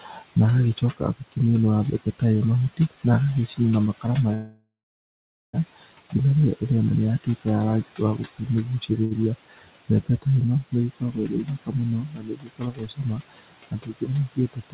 ,na agagĩcoka agakĩmĩũnũra mbembe ta ĩyo mahuti na agagĩcina na makara maya, ngina rĩrĩa ĩrĩona nĩyatuĩka rangi wa gũkĩmũgucĩrĩria. Mbembe ta ĩno nĩĩgĩkoragwo ĩrĩ thaka mũno na nĩĩgĩkoragwo cama, na andũ aingĩ nĩmaciendete nacio magĩciĩtaga mbembe